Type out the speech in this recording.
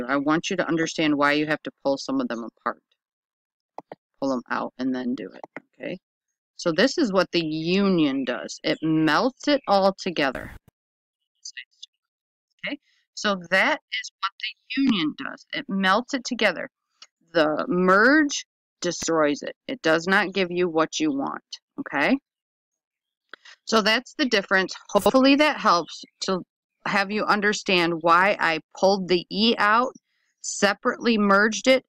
I want you to understand why you have to pull some of them apart. Pull them out and then do it, okay? So this is what the union does. It melts it all together. Okay, so that is what the union does. It melts it together. The merge destroys it. It does not give you what you want, okay? So that's the difference. Hopefully that helps to have you understand why I pulled the E out, separately merged it,